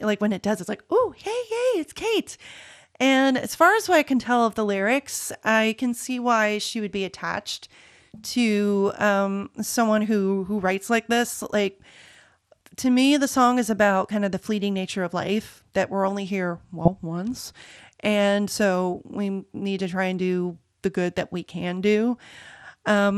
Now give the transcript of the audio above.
like when it does, it's like, oh, hey, hey, it's Kate. And as far as what I can tell of the lyrics, I can see why she would be attached to um, someone who who writes like this, like to me, the song is about kind of the fleeting nature of life that we're only here, well, once. And so we need to try and do the good that we can do. Uh,